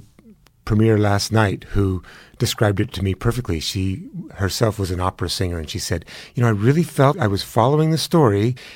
premiere last night who described it to me perfectly. She herself was an opera singer, and she said, You know, I really felt I was following the story